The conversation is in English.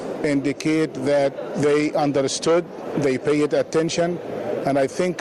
indicate that they understood, they paid attention, and I think